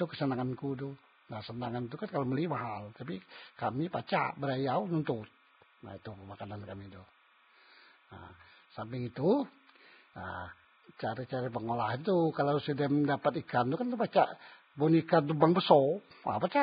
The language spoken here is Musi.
kesenangan ku tu, na kesenangan tu kan man beli mahal tapi kami pacak belayar notot ha tu makanan kami tu ha sampeng itu ha care- care pengolahan tu kalu sudem dapat ikan tu kan pacak bun ikan tu bang beso ha pacak